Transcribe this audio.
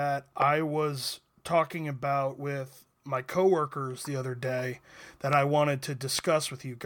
that i was talking about with my coworkers the other day that i wanted to discuss with you